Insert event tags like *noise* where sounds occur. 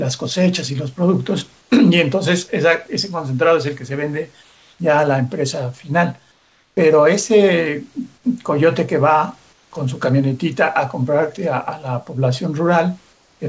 las cosechas y los productos. *clears throat* Y entonces esa- ese concentrado es el que se vende ya a la empresa final. Pero ese coyote que va con su camionetita a comprarte a, a la población rural,